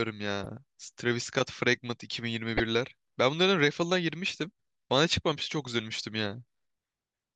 ya. Travis Scott Fragment 2021'ler. Ben bunların raffle'dan girmiştim. Bana çıkmamıştı çok üzülmüştüm ya.